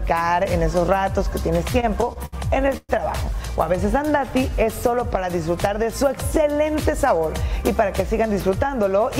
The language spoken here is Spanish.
platicar en esos ratos que tienes tiempo en el trabajo o a veces andati es solo para disfrutar de su excelente sabor y para que sigan disfrutándolo y